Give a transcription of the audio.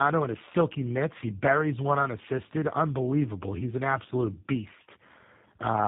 in his silky mitts. He buries one unassisted. Unbelievable. He's an absolute beast. Uh,